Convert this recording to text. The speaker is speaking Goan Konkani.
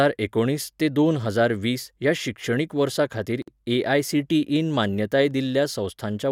एकुणीस ते दोन हजार वीस ह्या शिक्षणीक वर्साखातीर A I C T E न मान्यताय दिल्ल्या संस्थांच्या